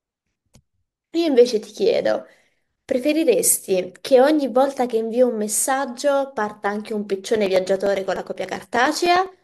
Io invece ti chiedo, preferiresti che ogni volta che invio un messaggio parta anche un piccione viaggiatore con la copia cartacea